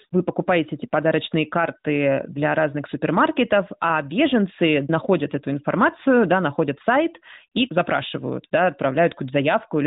вы покупаете эти подарочные карты для разных супермаркетов, а беженцы находят эту информацию, да, находят сайт и запрашивают, да, отправляют какую-то заявку или